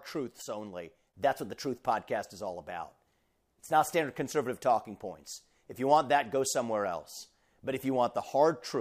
truths only. That's what the Truth Podcast is all about. It's not standard conservative talking points. If you want that, go somewhere else. But if you want the hard